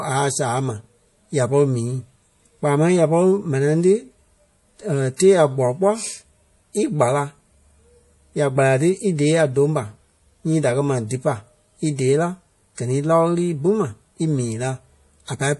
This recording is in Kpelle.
a sàa ma ya pɔri mii. Kpaa máŋ ya pɔri manaa ti tée a gbua gbua í gbala. Ya gbala tí í dée a dôŋ ɓa nyii da kɛ̀ ma dípa. Í dée la gɛ ni í láo ɣili í bú ma í mii la a pâi